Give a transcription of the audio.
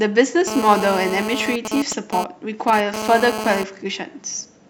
the business model and administrative support require further clarifications